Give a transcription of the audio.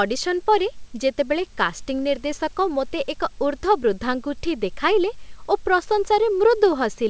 audition ପରେ ଯେତେବେଳେ casting ନିର୍ଦ୍ଦେଶକ ମୋତେ ଏକ ଉର୍ଦ୍ଧ୍ଵ ବୃଦ୍ଧାଙ୍ଗୁଠି ଦେଖାଇଲେ ଓ ପ୍ରଶଂସାରେ ମୃଦୁ ହସିଲେ